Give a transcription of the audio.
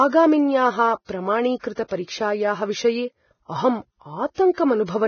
आगामिन्याः प्रमाणीकृतपरीक्षायाः विषये अहम् आतङ्कमनुभवन्